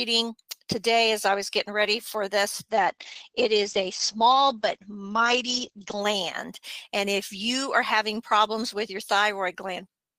reading today as I was getting ready for this that it is a small but mighty gland. And if you are having problems with your thyroid gland,